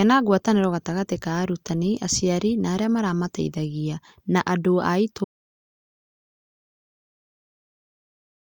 na ngwatanĩro gatagatĩ ka arutani , aciari na arĩa maramateithagia , na andũ a itũũra